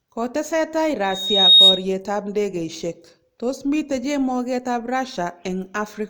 Kotesetai Russia borietab ndekeisiek .Tos mitei chemogetab Russia eng Afrika